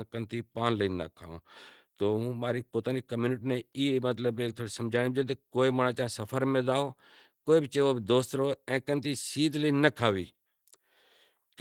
تو ہوں ماں ری کمیونٹی ناں ای وات ہمازانڑاں کہ بس میں زائو سفر میں زائو تو کے کن کا سیز لئے ناں کھائو۔